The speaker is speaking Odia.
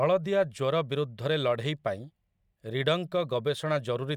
ହଳଦିଆ ଜ୍ୱର ବିରୁଦ୍ଧରେ ଲଢ଼େଇ ପାଇଁ ରୀଡଙ୍କ ଗବେଷଣା ଜରୁରୀ